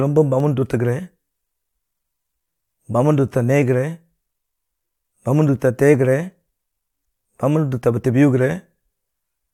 ban baman dʊtəgəre baman dʊtə tə nee gəre baman dʊtə tə tee gəre baman dʊte tə batəbiyʊ gəre